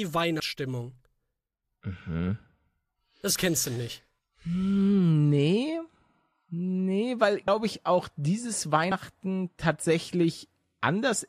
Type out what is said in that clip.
Anti-Weihnachtsstimmung. Mhm. Das kennst du nicht. Hm, nee, Nee, weil glaube ich auch dieses Weihnachten tatsächlich anders